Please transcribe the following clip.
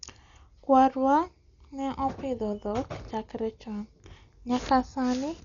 Kwarwa ne opidho dhok chakre chon. Nyaka sani